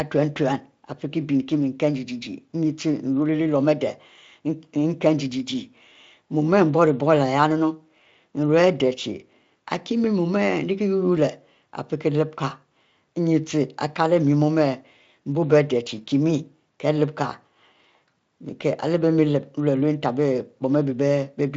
ntune, kiekiennu gie-gieh ninne wuyurri lehlum adeh nkin gie-gieh, mu arieh buie-burie leh yahennu npi rue adeh chie, lkie mie mu ari kie wuyrri leh ifikie lep-kie, enn ute lkielu mie mu ari adeh kielep kie, hieh lepbie-ilepbie mienlulu ntebui bon ari